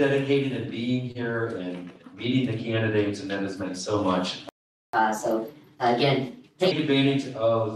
dedicated in being here and meeting the candidates, and that has meant so much. Uh, so uh, again, take advantage of